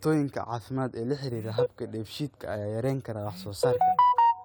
Dhibaatooyinka caafimaad ee la xidhiidha habka dheefshiidka ayaa yarayn kara wax soo saarka.